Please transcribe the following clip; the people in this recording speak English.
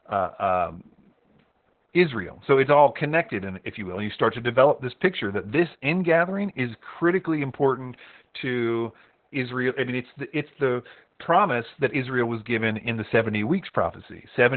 uh, um, Israel. So it's all connected, and if you will, and you start to develop this picture that this ingathering is critically important to Israel. I mean, it's the it's the promise that Israel was given in the 70 weeks prophecy. 70